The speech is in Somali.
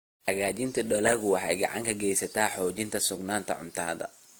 Hagaajinta dalaggu waxay gacan ka geysataa xoojinta sugnaanta cuntada.